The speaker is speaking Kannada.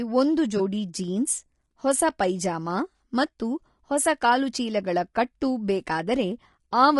ಒಂದು ಜೋಡಿ ಜೀನ್ಸ್, ಹೊಸ ಪೈಜಾಮಾ ಮತ್ತು ಹೊಸ ಕಾಲುಚೀಲಗಳ ಕಟ್ಟು ಬೇಕಾದರೆ, ಆ